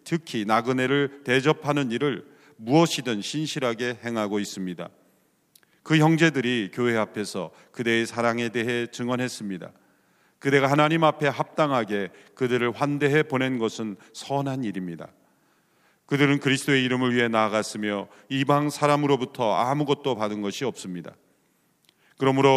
특히 나그네를 대접하는 일을 무엇이든 신실하게 행하고 있습니다. 그 형제들이 교회 앞에서 그대의 사랑에 대해 증언했습니다. 그대가 하나님 앞에 합당하게 그들을 환대해 보낸 것은 선한 일입니다. 그들은 그리스도의 이름을 위해 나아갔으며 이방 사람으로부터 아무것도 받은 것이 없습니다. 그러므로